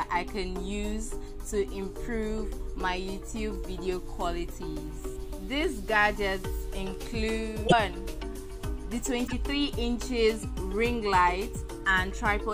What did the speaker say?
I can use to improve my YouTube video qualities. These gadgets include 1. The 23 inches ring light and tripod